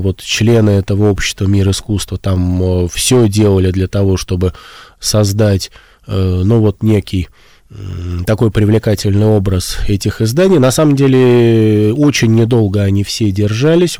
вот члены этого общества мира искусства там э, все делали для того, чтобы создать Э, но ну, вот некий такой привлекательный образ этих изданий. На самом деле, очень недолго они все держались,